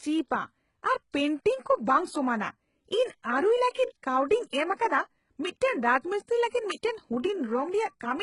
ᱪᱤᱯᱼᱟ ᱟᱨ ᱯᱮᱱᱴᱤᱝ ᱠᱚ ᱵᱟᱝ ᱥᱚᱢᱟᱱᱟ ᱾ ᱤᱧ ᱟᱹᱨᱩᱭ ᱞᱟᱹᱜᱤᱫ ᱠᱟᱹᱣᱰᱤᱧ ᱮᱢ ᱟᱠᱟᱫᱟ, ᱢᱤᱫᱴᱟᱝ ᱨᱟᱡᱽᱢᱤᱥᱛᱨᱤ ᱞᱟᱹᱜᱤᱫ ᱢᱤᱫᱴᱟᱝ ᱦᱩᱰᱤᱧ ᱨᱚᱝ ᱨᱮᱭᱟᱜ ᱠᱟᱹᱢᱤ